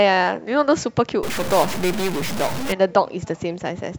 ya you know the super cute photo of baby with dog and the dog is the same size with